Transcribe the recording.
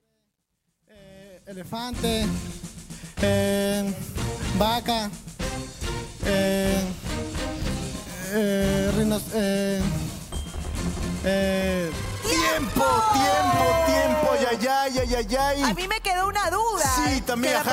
eh, elefante, vaca. Eh, eh, eh, ¡Tiempo! ¡Tiempo! ¡Tiempo! ya, ya, ya, ya, A mí me quedó una duda. Sí, también, ajá,